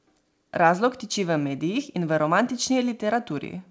Razlog tiči v medijih in v romantični literaturi.